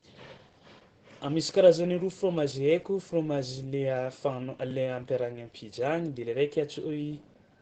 A misy karazany roa frômazy haiko frômazy le fagnanao- le ampiarahagna am'pizza igny de le raiky antso- i-